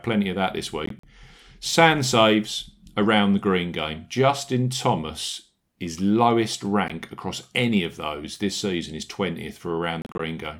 plenty of that this week. Sand saves around the green game. Justin Thomas is lowest rank across any of those this season is 20th for around the green game.